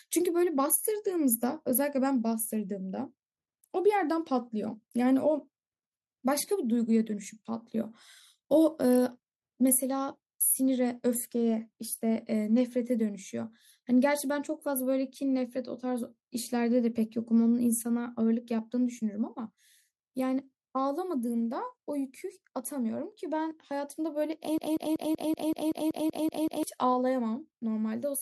Çünkü böyle bastırdığımızda özellikle ben bastırdığımda o bir yerden patlıyor. Yani o başka bir duyguya dönüşüp patlıyor. O e, mesela sinire, öfkeye, işte e, nefrete dönüşüyor. Hani gerçi ben çok fazla böyle kin, nefret o tarz işlerde de pek yokum. Onun insana ağırlık yaptığını düşünürüm ama yani ağlamadığımda o yükü atamıyorum ki ben hayatımda böyle en hiç ağlayamam normalde. O